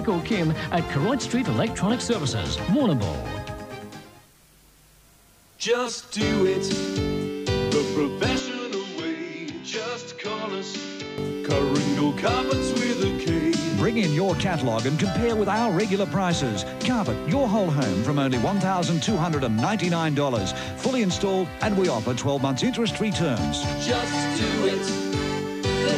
or Kim at Koroit Street Electronic Services, Warrnambool. Just do it the professional way. Just call us Coringo Carpets with a K. Bring in your catalogue and compare with our regular prices. Carpet your whole home from only $1,299. Fully installed, and we offer 12 months interest free terms. Just do it the